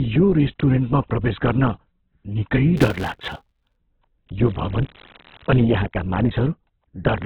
यो रेस्टुरेन्टमा प्रवेश गर्न निकै डर लाग्छ। यो भवन् अनि यहाँका मानिसहरू